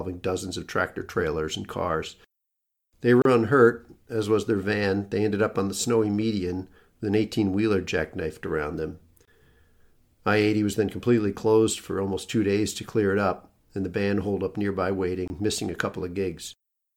dozens of tractor trailers and cars. They were unhurt, as was their van. They ended up on the snowy median with an 18 wheeler jackknifed around them. I 80 was then completely closed for almost two days to clear it up, and the band holed up nearby waiting, missing a couple of gigs.